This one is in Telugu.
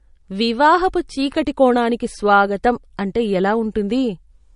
"వివాహపు చీకటి కోణానికి స్వాగతం" అంటే ఎలా ఉంటుంది